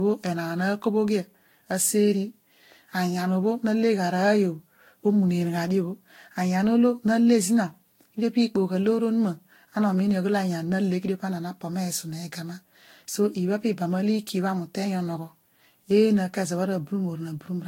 ba ekpe anyan. anyan olo na he zina kedio ana esu anyan obho oledio zina. Kedio ana ta pina gho meegama kaman leamen ka duma kaduma ibaha pi. bam alile :olo ami uteeny onogho eena kezo bho aburumor na buru mara